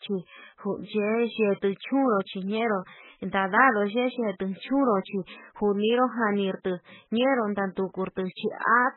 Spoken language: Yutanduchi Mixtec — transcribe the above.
chi yeye yetuu junro chiñenró entandaro yechete chunro chí njuñiro janirtu ñenru kuntartu kutu chí ñenró atuu